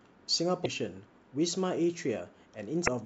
Singapore Commission Wisma Atria and Institute of